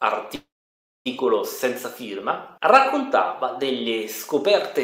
articolo senza firma, raccontava delle scoperte